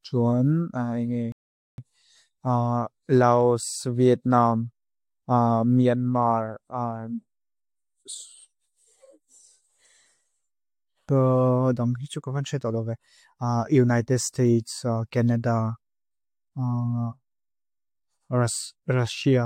Laos, Vietnam, Myanmar, United States, Canada, Russia. Xi'an.